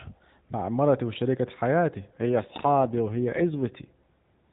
مع مرتي وشريكة حياتي هي صحابي وهي عزوتي